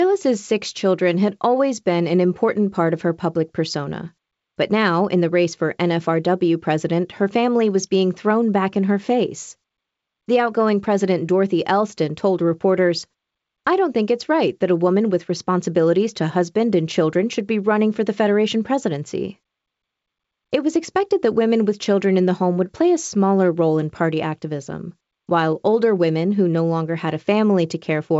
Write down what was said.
Phyllis's six children had always been an important part of her public persona. But now, in the race for NFRW president, her family was being thrown back in her face. The outgoing president, Dorothy Elston, told reporters, I don't think it's right that a woman with responsibilities to husband and children should be running for the Federation presidency. It was expected that women with children in the home would play a smaller role in party activism, while older women who no longer had a family to care for